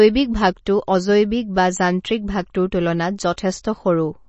জৈৱিক ভাগটো অজৈৱিক বা যান্ত্ৰিক ভাগটোৰ তুলনাত যথেষ্ট সৰু